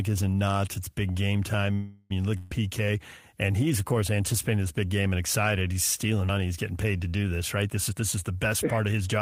is in knots. It's big game time. look at PK and he's of course anticipating this big game and excited. He's stealing money. He's getting paid to do this, right? This is this is the best part of his job